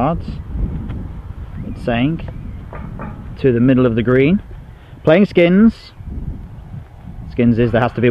yards. It's saying to the middle of the green. Playing skins. Skins is there has to be a